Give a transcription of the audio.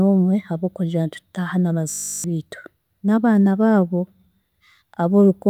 n'omwe ahabw'okugira nitutaaha na bazaara biitu n'abaana baabo, ab'Orukonjo